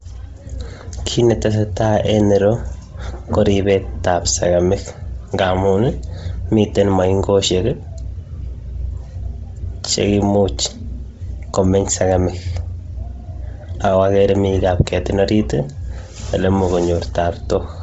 Kit ne tesetai en ireyuu ko ripseet ab segememiik ngamuun ii miten maingosiek ii cheimuuch komeeny segemik ago agere ale Mii kapketiin oriit ole imuuch konyoor taptook.